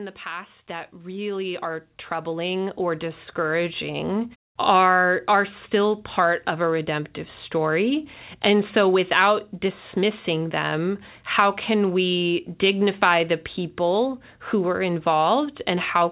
the past that really are troubling or discouraging are are still part of a redemptive story and so without dismissing them how can we dignify the people who were involved and how